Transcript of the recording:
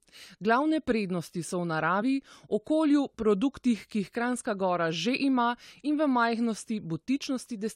Glavne prednosti so v naravi, okolju, produktih, ki jih Kranjska Gora že ima, in v majhnosti, butičnosti